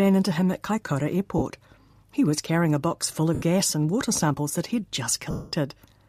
ran into him at Kaikoura Airport. He was carrying a box full of gas and water samples that he'd just collected.